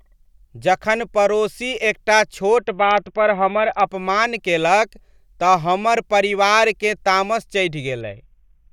जखन पड़ोसी एकटा छोट बात पर हमर अपमान केलक तऽ हमर परिवारकेँ तामस चढ़ि गेलै ।